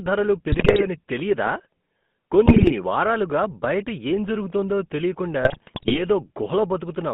ధరలు పెరిగాయని తెలియదా? కొన్ని వారాలుగా బయట ఏం జరుగుతోందో తెలియకుండా ఏదో గుహలో బతుకుతున్నావా?